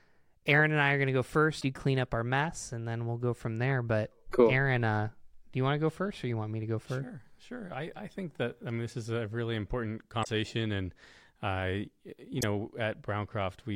Aaron and I are gonna go first. You clean up our mess and then we'll go from there. But cool. Aaron, uh, do you want to go first or you want me to go first? Sure, sure. I, I think that I mean this is a really important conversation and uh, you know, at Browncroft,